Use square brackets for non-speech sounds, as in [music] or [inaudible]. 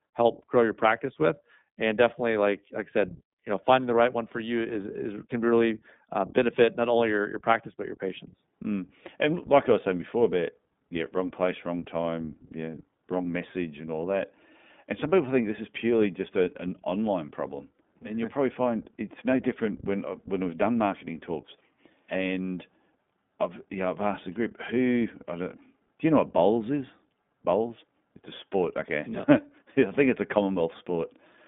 help grow your practice with. And definitely, like like I said, you know finding the right one for you is, is can really uh, benefit not only your, your practice but your patients mm. and like i was saying before about yeah wrong place wrong time yeah wrong message and all that and some people think this is purely just a, an online problem and you'll [laughs] probably find it's no different when uh, when we've done marketing talks and i've you know, i've asked the group who i don't do you know what bowls is bowls it's a sport okay [laughs] no. i think it's a commonwealth sport